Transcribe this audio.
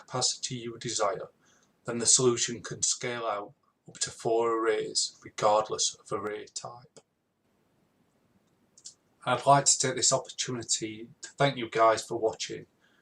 capacity you desire, then the solution can scale out up to four arrays regardless of array type. I'd like to take this opportunity to thank you guys for watching